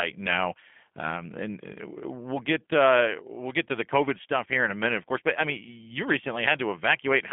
right now. Um, and uh, we'll get uh, we'll get to the COVID stuff here in a minute, of course. But I mean, you recently had to evacuate